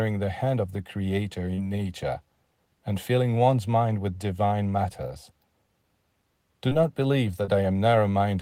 the hand of the Creator in nature, and filling one's mind with divine matters. Do not believe that I am narrow minded